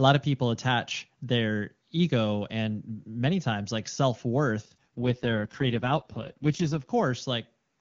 lot of people attach their ego and many times like self worth with their creative output, which is of course like